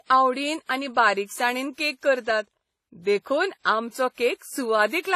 आवडीन आनी बारीकसाणीन केक करतात, देखून आमचो केक सुवादीक